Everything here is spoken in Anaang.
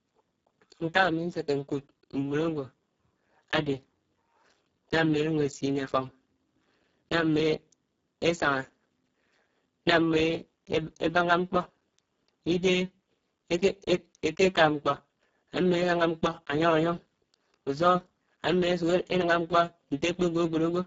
Nták ámi nsèkè mmòn ágwò ádè ná ámmò énung èsinè áffòng nà ámmò énung ésàngà, ná ámmò èbángà mkpò idehè èkèkaa mkpò ámmò ébángaá áyòng áyòng usughó ámmò èsuk ènángà mkpò ntè èkpè gwògwòd ágwò